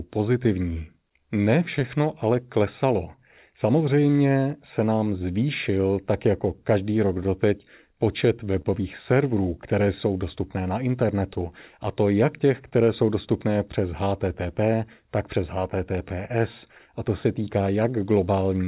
pozitivní. Ne všechno ale klesalo. Samozřejmě se nám zvýšil, tak jako každý rok doteď, počet webových serverů, které jsou dostupné na internetu, a to jak těch, které jsou dostupné přes HTTP, tak přes HTTPS, a to se týká jak globální,